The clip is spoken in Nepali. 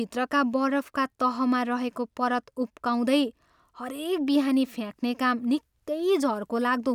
फ्रिजभित्रका बरफका तहमा रहेको परत उक्काउँदै हरेक बिहानी फ्याक्ने काम निकै झर्कोलाग्दो